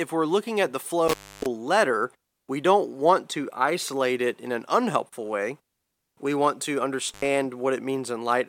if we're looking at the flow whole letter, we don't want to isolate it in an unhelpful way we want to understand what it means in light